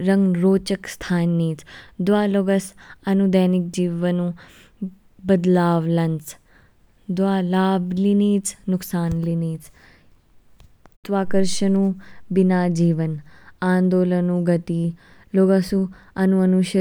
रंग रोचक स्थान नीच। द्वा लोगस अनु देनिक जीवनों बदलाव लांच। द्वा लाभ ली नीच, नुकसान लि नीच। गुरुत्वाकर्षण ऊ बिना जीवन, आंदोलनों गति, लोग स ऊ आनु आनु